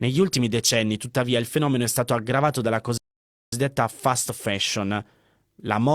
Negli ultimi decenni, tuttavia, il fenomeno è stato aggravato dalla cosiddetta fast fashion, la